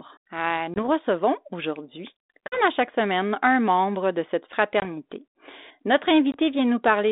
Euh, nous recevons aujourd'hui, comme à chaque semaine, un membre de cette fraternité. Notre invité vient nous parler